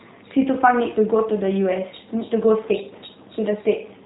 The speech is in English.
Si Tu Feng need to go to the U_S need to go States to the States